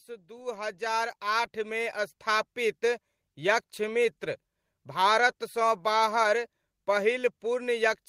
दू हजार आठमे स्थापित यक्षमित्र, भारतसँ बाहर पहिल पूर्ण